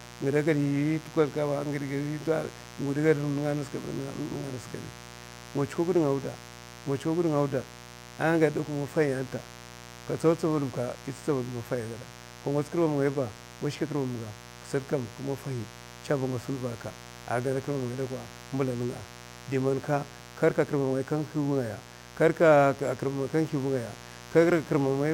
dè va kata, votsuko giè kinè auda yè tsau tsavul ba, yè tsau n'tè di man mana maffa ay gadamama angada pizkada anga shiknga a wiy nga ngats kada riy biy ba nga shiknga a wiy, sai man n'dè til na amama kabi sa man n'til bi sat, chivid mana amba nga jakda zhigilè aviya, vogau kosuk ginè ka pir nd, ngo gusokoy kosuk airy chèwchèw, vo gus mpizhè ariy chèwchèw anawa nawa ba agida angasa kosuk magatsa chivid nda manguno magatsa, man chi, ka ngots kirmam ngaya ba kashikè asamna akinè sata tsi tsavul, dè man ka rika kirmama ngaya aka ngih vungaya, ka rika kirmam ngayayè